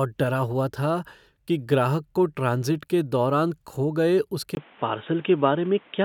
डरा हुआ था कि ग्राहक को ट्रांज़िट के दौरान खो गए उसके पार्सल के बारे में क्या